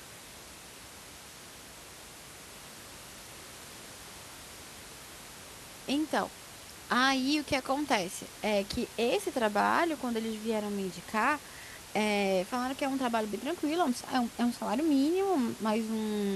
Então. Aí o que acontece é que esse trabalho, quando eles vieram me indicar, é, falaram que é um trabalho bem tranquilo, é um, sa- é um- é um salário mínimo, mais um,